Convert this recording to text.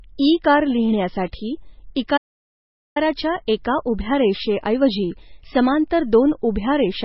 ईकार लिहिण्यासाठी इकाराच्या एका उभ्या रेषेऐवजी समांतर दोन उभ्या रेषा